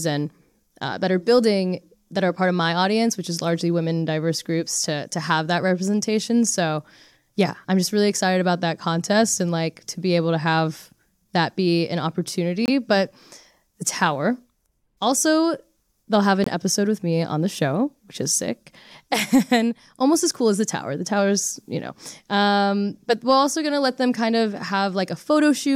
and uh, that are building that are part of my audience, which is largely women and diverse groups, to to have that representation. So yeah, I'm just really excited about that contest and like to be able to have that be an opportunity. But the tower also they'll have an episode with me on the show, which is sick and almost as cool as the tower. The tower's, you know, um, but we're also going to let them kind of have like a photo shoot